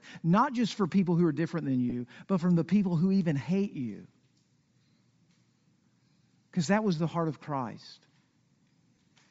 not just for people who are different than you, but from the people who even hate you. Because that was the heart of Christ.